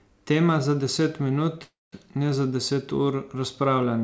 Tema za deset minut, ne za deset ur razpravljanja.